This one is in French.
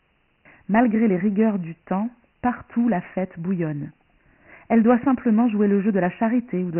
Malgré les rigueurs du temps, partout la fête bouillonne. Elle doit simplement jouer le jeu de la charité ou de